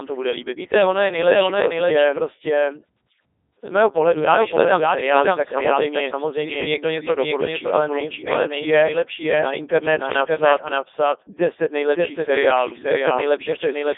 to bude líbit. Víte, ono je nejlepší prostě z mého pohledu, já když hledám seriály, tak samozřejmě, když mi někdo něco doporučí, ale nej, nejlepší je jít na internet a napsat 10 nejlepších seriálů, 10 nejlepších